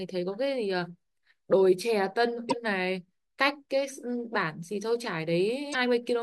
thì thấy có cái gì à? Đồi chè Tân này, cách cái s- ừ, bản Xì Thâu Chải đấy 20